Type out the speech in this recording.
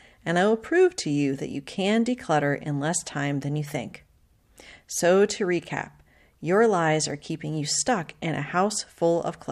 and I will prove to you that you can declutter in less time than you think. So, to recap, your lies are keeping you stuck in a house full of